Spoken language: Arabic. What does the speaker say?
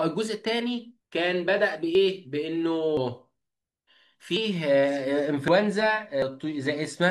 الجزء الثاني كان بدأ بإيه بإنه فيه آه، انفلونزا آه، طي- زي اسمها